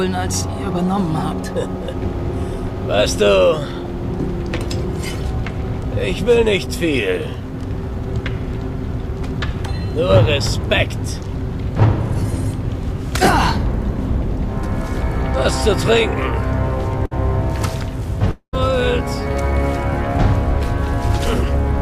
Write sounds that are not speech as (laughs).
holen, als ihr übernommen habt. (laughs) weißt du, ich will nicht viel. Nur Respekt. Was zu trinken? Gold!